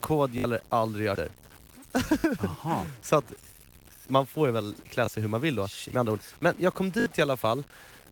gäller aldrig artister. så att man får ju väl klä sig hur man vill då, Shit. med andra ord. Men jag kom dit i alla fall,